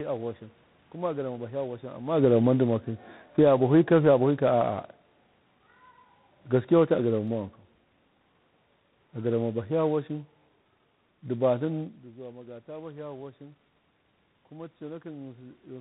avuwashin kuma a gɨrama ndi bahɨya vuwashin fiya bahu yika fiya bahu yika a'a gaskewatɨ a gɨrama ma wankau a gɨrama bahɨya vuwashin dɨ batlɨn zuwa ga ta bahɨya vuwashin kuma conakɨn ghɨnsɨ